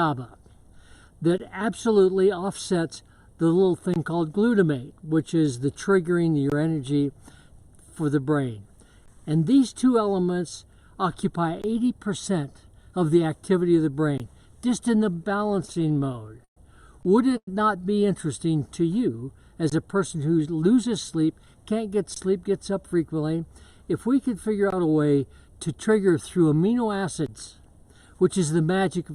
GABA that absolutely offsets the little thing called glutamate, which is the triggering your energy for the brain. And these two elements occupy 80% of the activity of the brain, just in the balancing mode. Would it not be interesting to you, as a person who loses sleep, can't get sleep, gets up frequently, if we could figure out a way to trigger through amino acids? which is the magic of